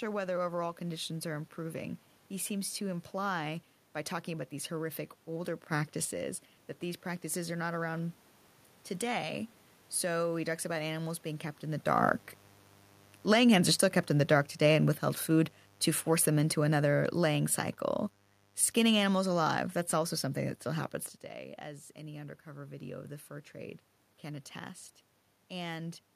sure whether overall conditions are improving. He seems to imply by talking about these horrific older practices that these practices are not around today. So he talks about animals being kept in the dark. Laying hens are still kept in the dark today and withheld food to force them into another laying cycle skinning animals alive. That's also something that still happens today, as any undercover video of the fur trade can attest. And